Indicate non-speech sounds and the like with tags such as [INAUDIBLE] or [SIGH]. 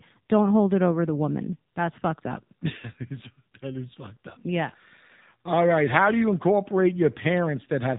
don't hold it over the woman. That's fucked up. [LAUGHS] that is fucked up. Yeah. All right. How do you incorporate your parents that have